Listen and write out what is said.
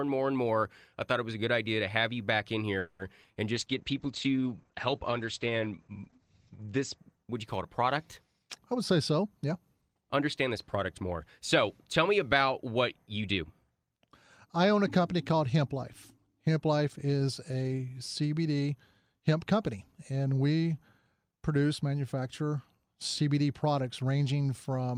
and more and more. I thought it was a good idea to have you back in here and just get people to help understand this. Would you call it a product? I would say so. Yeah understand this product more. So tell me about what you do. I own a company called Hemplyfe. Hemp Life is a CBD hemp company, and we produce, manufacture CBD products ranging from